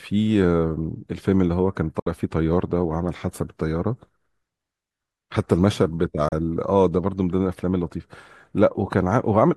في آه، الفيلم اللي هو كان طالع فيه طيار ده وعمل حادثه بالطياره حتى المشهد بتاع ال... اه ده برضو من ضمن الافلام اللطيفه لا وكان ع... وعامل